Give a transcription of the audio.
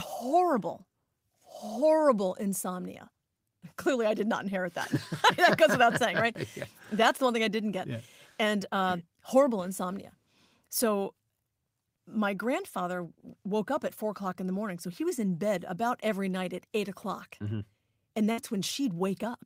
horrible, horrible insomnia. Clearly, I did not inherit that. that goes without saying, right? Yeah. That's the one thing I didn't get. Yeah. And uh, horrible insomnia. So my grandfather woke up at four o'clock in the morning. So he was in bed about every night at eight o'clock. Mm-hmm. And that's when she'd wake up.